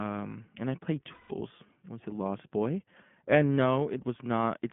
Um, and I played Tootles. It was a lost boy, and no, it was not. It's